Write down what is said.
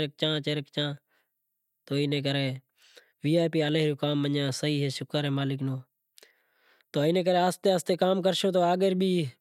رے چیاں چے رے چیاں تو اینے کرے وی آئی پی ہلے ریو کام شکر اے مالک نو تو اینے کرے آہستے آہستے کام کرشوں تو آگر بھی